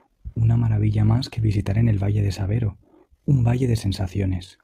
Una maravilla más que visitar en el Valle de Sabero, "Un Valle de Sensaciones".